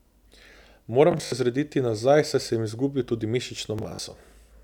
Moram se zrediti nazaj, saj sem izgubil tudi mišično maso.